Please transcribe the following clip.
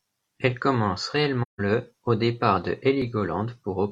Elle commence réellement le au départ de Heligoland pour